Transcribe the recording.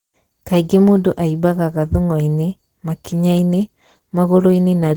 Kaingĩ mũndũ aimbaga gathũng'wa-inĩ, makinya-inĩ, magũrũ-inĩ na